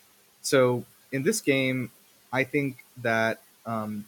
so in this game, I think that um,